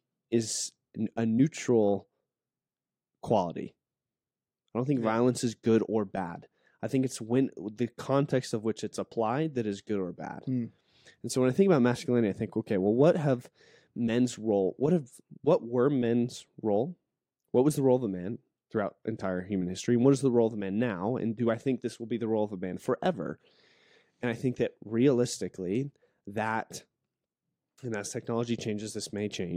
is a neutral quality. I don't think yeah. violence is good or bad. I think it's when the context of which it's applied that is good or bad. Mm. And so when I think about masculinity, I think, okay, well, what have men's role? What have what were men's role? What was the role of a man throughout entire human history? And what is the role of a man now? And do I think this will be the role of a man forever? And I think that realistically, that and as technology changes, this may change,